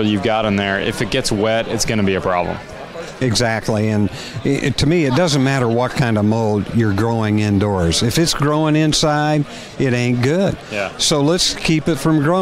you've got in there, if it gets wet, it's going to be a problem. Exactly, and it, to me, it doesn't matter what kind of mold you're growing indoors. If it's growing inside, it ain't good. Yeah. So let's keep it from